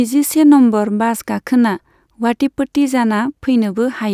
स्निजिसे number बास गाखोना वाटिपट्टी जाना फैनोबो हायो।